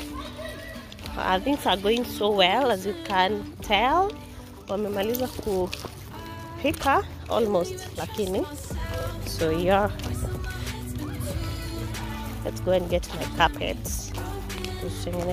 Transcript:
uh, things are going so well as you can tell wamemaliza kupika almost lakini so yeah Let's go and get my carpets.